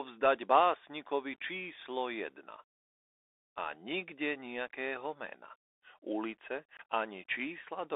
odovzdať básnikovi číslo jedna. A nikde nejakého mena, ulice ani čísla